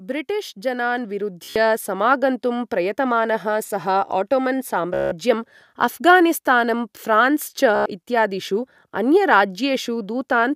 British जनान् विरुध्य समागन्तुं प्रयतमानः सः ओटोमन् साम्राज्यम्, अफ़गानिस्तानम्, फ्रान्स् च इत्यादिषु अन्यराज्येषु दूतान्